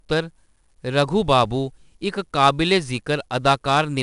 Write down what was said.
पुत्तर, रघु बाबू, इक काबले-जिकर अदाकार-निर्देशक